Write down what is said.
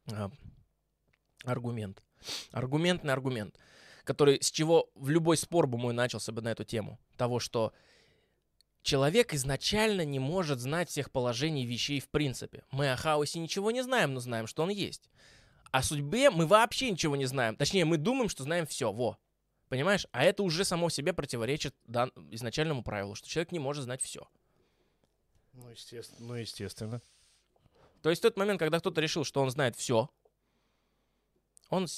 а, аргумент. Аргументный аргумент, который, с чего в любой спор бы мой начался бы на эту тему. Того, что Человек изначально не может знать всех положений вещей в принципе. Мы о хаосе ничего не знаем, но знаем, что он есть. О судьбе мы вообще ничего не знаем. Точнее, мы думаем, что знаем все. Во. Понимаешь? А это уже само в себе противоречит дан... изначальному правилу, что человек не может знать все. Ну, естественно. Ну, естественно. То есть в тот момент, когда кто-то решил, что он знает все, он